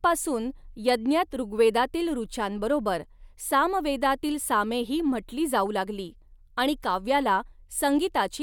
तेव्हापासून यज्ञात ऋग्वेदातील ऋचांबरोबर सामवेदांतील सामेही म्हटली जाऊ लागली, आणि काव्याला संगीताची